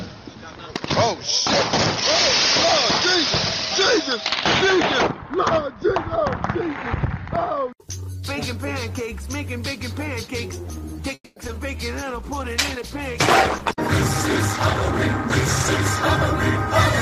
Oh shit! Oh, Lord Jesus! Jesus! Jesus! Lord Jesus! Oh, Jesus! Oh making pancakes, making bacon pancakes. Take some bacon and I'll put it in a pancake. This is Halloween, this is Halloween, Halloween,